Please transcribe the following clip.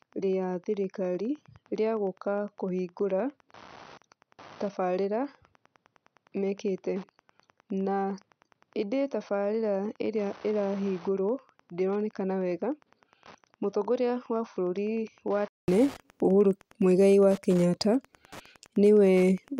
rĩa thirikari, rĩa gũka kũhingũra tabarĩra mekĩte. Na ĩndĩ tabarĩra ĩrĩa ĩrahingũrwo ndĩronekana wega. Mũtongoria wa bũrũri wa tene Uhuru Mũigai wa Kenyatta, nĩwe